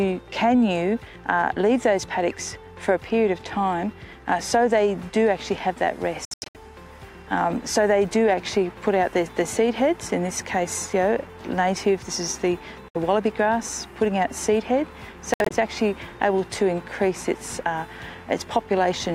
you, can you leave those paddocks for a period of time so they do actually have that rest? Um, so they do actually put out their, their, seed heads, in this case, you know, native, this is the, the wallaby grass, putting out seed head. So it's actually able to increase its, uh, its population